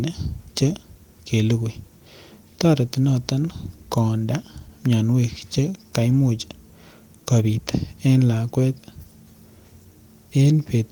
Che kelugui toreti noton koonda mianwek Che kaimuch kobit en lakwet en